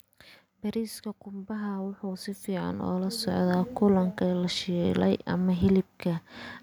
Bariiska qumbaha wuxuu si fiican ula socdaa kalluunka la shiilay ama hilibka